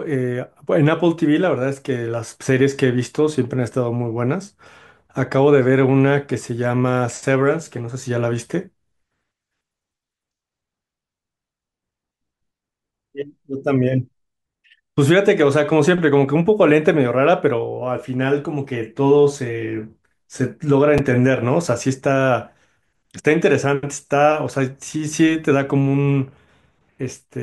eh, en Apple TV la verdad es que las series que he visto siempre han estado muy buenas. Acabo de ver una que se llama Severance, que no sé si ya la viste. Sí, Yo también. Pues fíjate que, o sea, como siempre, como que un poco lenta, y medio rara, pero al final como que todo se, se logra entender, ¿no? O sea, sí está, está interesante, está, o sea, sí, sí te da como un,